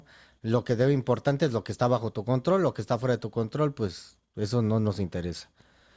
Lo que debe importante es lo que está bajo tu control, lo que está fuera de tu control, pues eso no nos interesa.